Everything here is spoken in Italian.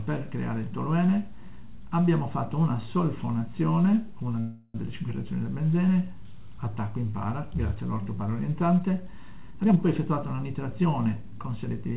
per creare il toluene, abbiamo fatto una solfonazione, una delle cinque reazioni del benzene, attacco in para, grazie all'orto para orientante. Abbiamo poi effettuato una nitrazione con selettività